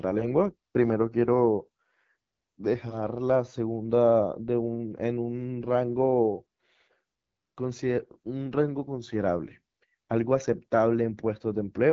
lengua. Primero quiero dejar la segunda de un, en un rango, consider- un rango considerable, algo aceptable en puestos de empleo